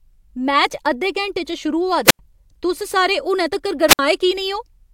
Match अद्धे घैंटे च शुरू होआ ऐ। तुस सारे हुनै तक्कर गर्माए की नेईं ओ?